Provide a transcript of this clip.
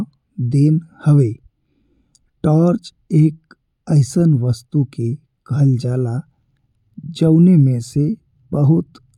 देन हवे। टॉर्च एक अइसन वस्तु के कहल जाला जौन में से बहुत